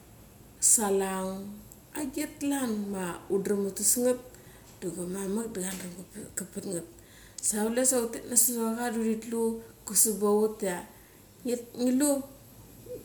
salang, agit klan ma udram utes ngat, da gumamak da ka daram ka pat ngat. Sa chule sa utet na soracha da uri tlu ka subaut ia i ngilie